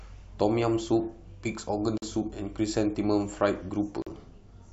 Tom Yam Soup Pig'S Organ Soup and Chrysanthemum Fried Grouper